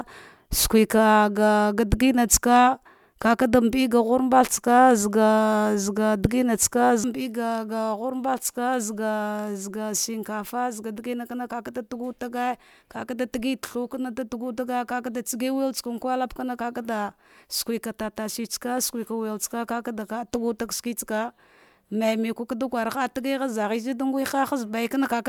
sakeka ga digniatsa, kakada nbardi ga ghumba tsaka zaza zadingsa mbed gaga ghumba tsaka zazaga shinkafa qadigimakana kaka tagutaqi, kakada tiqi da ghwa kana, ka ta gu taqi, vavade tsage thawe kada dawutafe ka tsagiwel tsaka mb kwlbakana saka tatasnitsake sukeka weltsaka kaka taqutaq shintsaka nu niku ka thara ha, ah tighe zahina da nguhe a baika